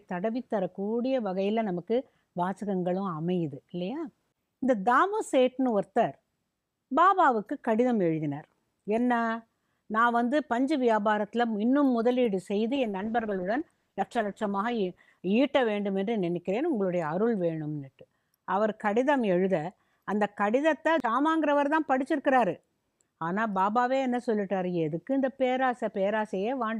தடவி தரக்கூடிய வகையில் நமக்கு வாசகங்களும் அமையுது இல்லையா இந்த தாமோ சேட்னு ஒருத்தர் பாபாவுக்கு கடிதம் எழுதினார் என்ன நான் வந்து பஞ்சு வியாபாரத்தில் இன்னும் முதலீடு செய்து என் நண்பர்களுடன் லட்ச லட்சமாக ஈட்ட வேண்டும் என்று நினைக்கிறேன் உங்களுடைய அருள் வேணும்னுட்டு அவர் கடிதம் எழுத அந்த கடிதத்தை ராமாங்கிறவர் தான் படிச்சிருக்கிறாரு ஆனால் பாபாவே என்ன சொல்லிட்டாரு எதுக்கு இந்த பேராசை பேராசையே வாண்டா